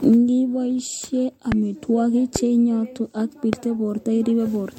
Ngiboisie amitwokik che iyonotin ak ibirte borto iribe borto